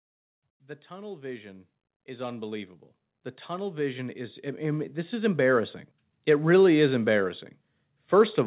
The tunnel vision is unbelievable. The tunnel vision is, I mean, this is embarrassing. It really is embarrassing. First of